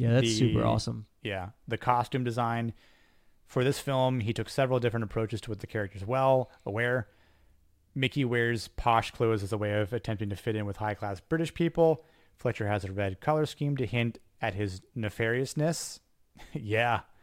Yeah, that's the, super awesome. Yeah. The costume design for this film, he took several different approaches to what the characters well aware. Mickey wears posh clothes as a way of attempting to fit in with high class British people. Fletcher has a red color scheme to hint at his nefariousness. yeah,